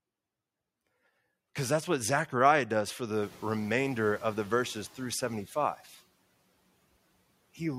Because that's what Zechariah does for the remainder of the verses through 75. He